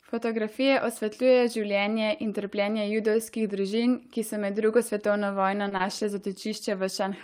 Fotografije osvetljujejo življenje in trpljenje judovskih družin, ki so med drugo svetovno vojno našle zatočišče v